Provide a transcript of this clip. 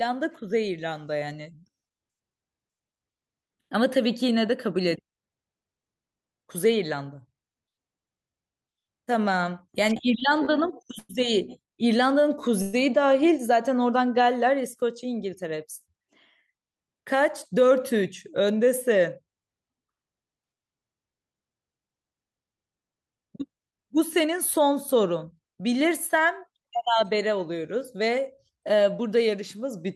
İrlanda, Kuzey İrlanda yani. Ama tabii ki yine de kabul edin. Kuzey İrlanda. Tamam. Yani İrlanda'nın kuzeyi. İrlanda'nın kuzeyi dahil zaten oradan Galler, İskoçya, İngiltere hepsi. Kaç? dört üç Öndesin. Bu senin son sorun. Bilirsem berabere oluyoruz ve e, burada yarışımız